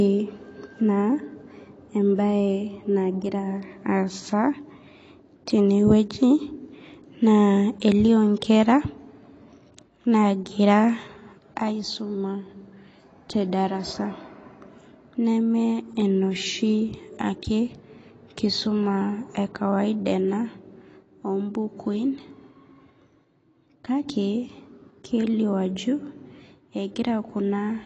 na embae nagira aasa tenewueji na elio nkera nagira aisuma tedarasa nama enoshi ake kisuma ekawaida enabombukui kake kelio ajo egira kuna